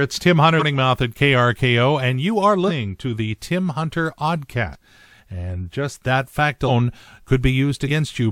it's Tim Hunter, Morning Mouth at KRKO, and you are listening to the Tim Hunter Oddcast. And just that fact alone could be used against you